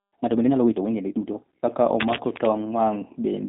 Ng'ato bende nyalo wito weng'ene duto ka ka omako tong' wang' bende.